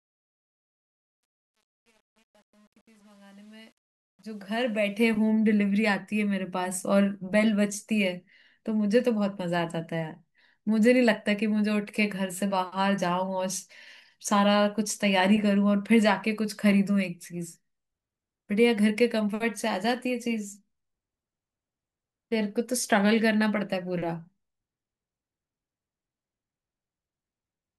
बाद उसमें से सिलेक्ट करके अपनी पसंद की चीज मंगाने में जो घर बैठे होम डिलीवरी आती है मेरे पास और बेल बजती है तो मुझे तो बहुत मजा आ जाता है मुझे नहीं लगता कि मुझे उठ के घर से बाहर जाऊं और स- सारा कुछ तैयारी करूं और फिर जाके कुछ खरीदूं एक चीज बढ़िया घर के कंफर्ट से आ जाती है चीज तेरे को तो स्ट्रगल करना पड़ता है पूरा